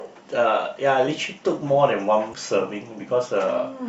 uh ya I literally took more than one serving because uh